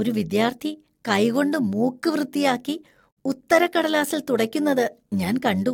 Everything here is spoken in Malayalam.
ഒരു വിദ്യാർത്ഥി കൈകൊണ്ട് മൂക്ക് വൃത്തിയാക്കി ഉത്തരക്കടലാസിൽ തുടയ്ക്കുന്നത് ഞാൻ കണ്ടു.